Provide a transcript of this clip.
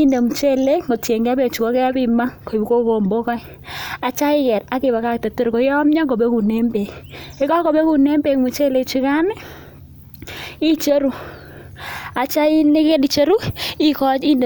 inde muchelek kotienge beechu kogebiman koik kigombok oeng. Ak kityo iger ak ibakte tor koyomyo tor kobekunen beek. Ye kagobegunen beek muchelek chugan icheru ak kityo ye kaicheru inde